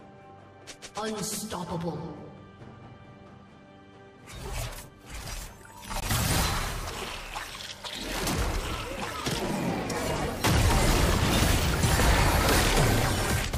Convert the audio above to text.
Unstoppable.